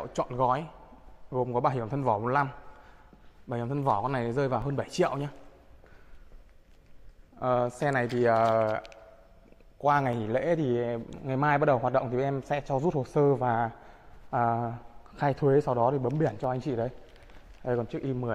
chọn gói gồm có bảo hiểm thân vỏ 15 bảo hiểm thân vỏ con này rơi vào hơn 7 triệu nhá à, xe này thì à, qua ngày lễ thì ngày mai bắt đầu hoạt động thì em sẽ cho rút hồ sơ và à, khai thuế sau đó thì bấm biển cho anh chị đấy đây còn chiếc i10